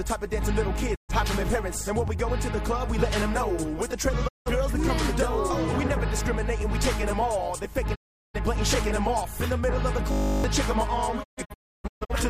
type of dancing little kids hide from their parents. And when we go into the club, we letting them know. With the trailer girls, we come to the door. we never discriminating, we taking them all. They faking blatant shaking them off. In the middle of the club, a chick on my arm, we gonna groove for the moment till